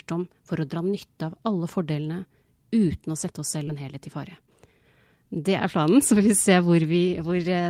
om for å dra nytte av alle fordelene uten å sette oss selv som en helhet i fare. Det er planen, så vi vil se hvor, vi, hvor eh,